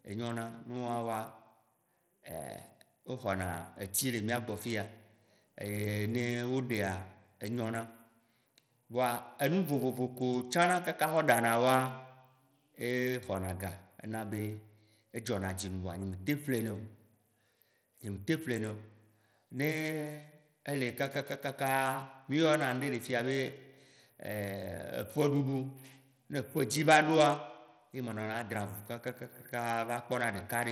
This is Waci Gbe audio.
enyona nuwã woa, wo xɔna etsi le miagbɔ fi ya, ne wo ɖea, enyona. Voa enu vovovo kewo tsã na kɔ ɖana woa, exɔna ga, ena be edzɔna dzi nam voa nye me tem ƒlenɛ o. Nye me tem ƒlenɛ o, ne eli kakaka, mi yɔ na ŋɖe le fi ya be eƒe ɖuɖu, ne ƒe dzi va ɖoa, ye me nɔna dra avu kakakakakaa va kpɔna ɖeka ɖe